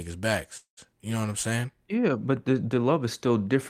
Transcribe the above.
niggas' backs. You know what I'm saying? Yeah, but the the love is still different